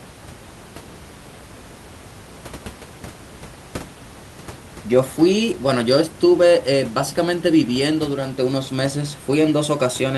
Yo fui, bueno, yo estuve eh, básicamente viviendo durante unos meses. Fui en dos ocasiones